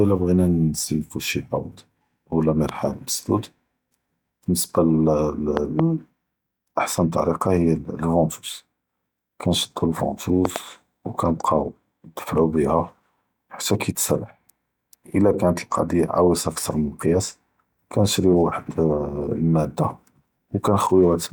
אלא בביג’נא נסרחו שי ח’וד ו לא מרחאד בניסבה לל אהסן ת’וריקה היא אלפונטוז, כנתשדו אלפונטוז ו כנתבקאוו נדפ’עו ביה חתה כיתסרח, אלא כאין אלקצ’יה א’וע’ד מן אלקיאס כנתשרו וחד אלמאדה ו כנתח’לוה